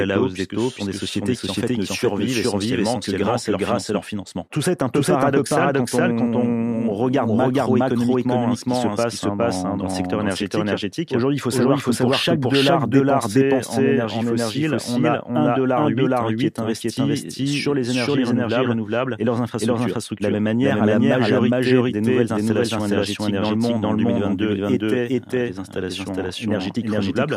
à la hausse des taux, puisque ce sont des sociétés qui en fait ne survivent essentiellement que grâce à leur financement. Tout ça est un peu paradoxal quand on, regarde macroéconomiquement hein, ce qui se passe hein, dans, le secteur énergétique. Aujourd'hui, il faut savoir que pour chaque dollar dépensé en énergie fossile, on a 1,8 dollar hein, qui est investi sur les énergies renouvelables et leurs infrastructures. De la même manière, la majorité des nouvelles installations énergétiques dans le monde en 2022 étaient euh, des installations énergétiques